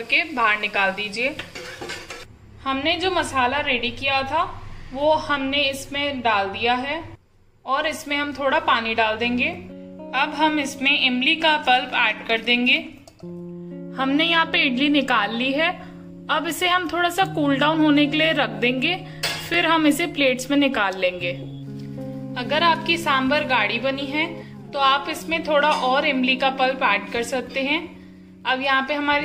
करके बाहर निकाल दीजिए हमने जो मसाला रेडी किया था वो हमने इसमें डाल दिया है और इसमें हम थोड़ा पानी डाल देंगे अब हम इसमें इमली का पल्प ऐड कर देंगे हमने यहाँ पे इडली निकाल ली है अब इसे हम थोड़ा सा कूल डाउन होने के लिए रख देंगे फिर हम इसे प्लेट्स में निकाल लेंगे अगर आपकी सांभर गाढ़ी बनी है तो आप इसमें थोड़ा और इमली का पल्प ऐड कर सकते हैं अब यहाँ पे हमारी